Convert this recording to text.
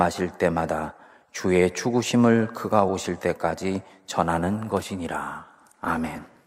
마실 때마다 주의 죽으심을 그가 오실 때까지 전하는 것이니라. 아멘.